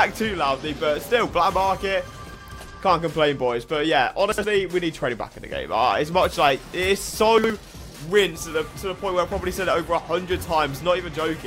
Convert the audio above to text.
react too loudly. But still, black market. Can't complain, boys. But yeah, honestly, we need trading back in the game. Uh, it's much like, it's so rinse to the, to the point where I probably said it over a hundred times, not even joking,